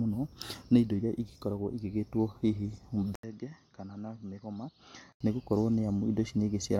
mũno nĩ indo iria igĩkoragwo igĩgĩtwo hihi thenge kana na mĩgoma. Nĩ gũkorwo indo ici nĩ